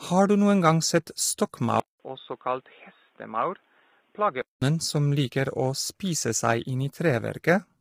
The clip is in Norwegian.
Har du noen gang sett stokkmaur, også kalt hestemaur, plageånden som liker å spise seg inn i treverket?